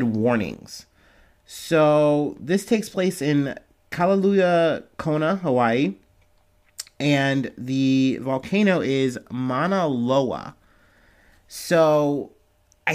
warnings. So this takes place in Kailua Kona, Hawaii, and the volcano is Mauna Loa. So I